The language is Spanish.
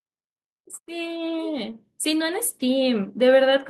sí, sí, no en Steam, de verdad